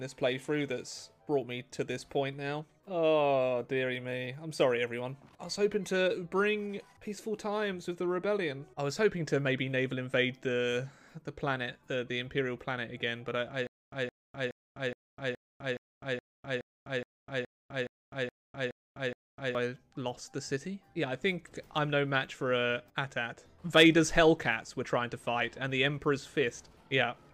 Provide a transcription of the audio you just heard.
this playthrough that's brought me to this point now. Oh, dearie me. I'm sorry, everyone. I was hoping to bring peaceful times with the rebellion. I was hoping to maybe naval invade the the planet, the, the Imperial planet again, but I, I lost the city. Yeah, I think I'm no match for a uh, AT-AT. Vader's Hellcats we're trying to fight, and the Emperor's Fist. Yeah,